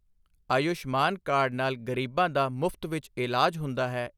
Ayushman card ਨਾਲ ਗ਼ਰੀਬਾਂ ਦਾ ਮੁਫ਼ਤ ਵਿੱਚ ਇਲਾਜ ਹੁੰਦਾ ਹੈ